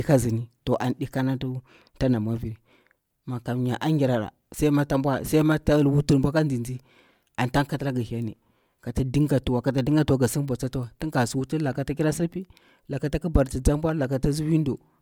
ana tsini ngini nɗika nati tana mwa ariri, mi kamnya angerara sai mi ta bwa, anti wul a tsitsi anti ta katalanga heni, kata ɗinga tuwa, kata ɗinga tuwa, nga sin bwati ta tawa, tin ngasi wut laka ta kira sirpi, laka tak barti nzanbwa, laka tatsi window,